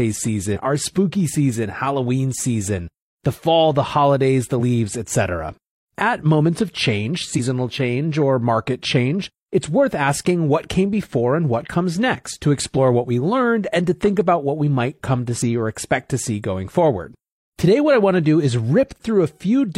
season, our spooky season, Halloween season, the fall, the holidays, the leaves, etc. At moments of change, seasonal change or market change, it's worth asking what came before and what comes next to explore what we learned and to think about what we might come to see or expect to see going forward. Today, what I want to do is rip through a few